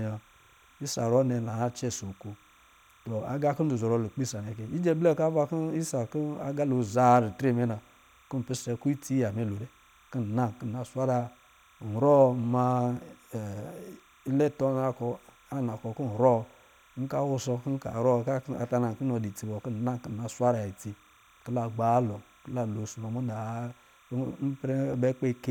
wa isa ruwɔ nnɛ ka na cɛ si oko, aga kɔ̄ dɔ̄ zɔrɔ lukpɛ isa nnɛ kɛ na ata kɔ̄ isa kɔ̄ agalo za ritre me na kɔ̄ npɛsɛ itsi yamɛ dɛ kɔ̄ na nkɔ̄ nna swara, irɔ, nma idre to lukɔ kɔ̄ nor- nkɔ̄ awɔsɔ kɔ̄ nka rɔ ka tana kɔ̄ inɔ dɔ̄ itsi kɔ̄ na swara kɔ̄ la lo nsɔ̄ yani. Ipɛrɛ na kpɛ